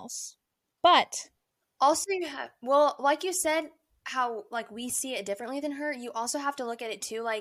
else. But also, you have well, like you said, how like we see it differently than her. You also have to look at it too. Like